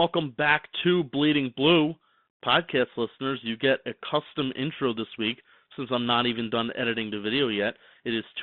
welcome back to Bleeding Blue. Podcast listeners, you get a custom intro this week since I'm not even done editing the video yet. It is